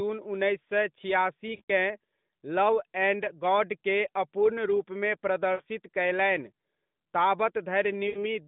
जून उन्नैस सए छिआसी'केँ लव एण्ड गॉडके अपूर्ण रूपमे प्रदर्शित कयलनि, ताबत धरि निम्मी